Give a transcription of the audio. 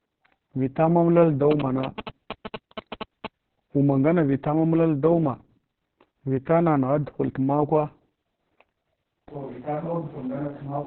vita mamlal da ummana umma ngana vita mamla dauma, vita nanugha duhul tumakwa, to vita ɗau tuɗuhul ngama tu maku